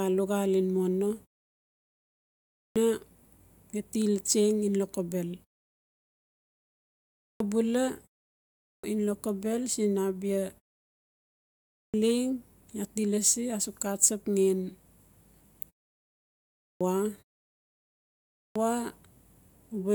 xa luxal ngnan mono muna geti latseng in lokobel, bula in lokobel siin a bia leng iaa ti lasi a suk a tsap ngan talawa-talawa u ba